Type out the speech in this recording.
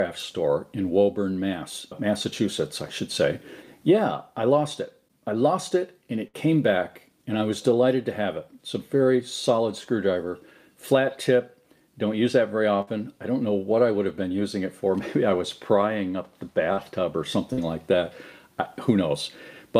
store in Woburn, Mass. Massachusetts, I should say. Yeah, I lost it. I lost it and it came back and I was delighted to have it. It's a very solid screwdriver, flat tip, don't use that very often. I don't know what I would have been using it for. Maybe I was prying up the bathtub or something like that. I, who knows?